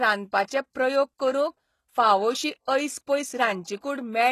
रांदपाचे प्रयोग करूंक फावोशी ऐसपैस रांदचीकूड मेळ्ळ्या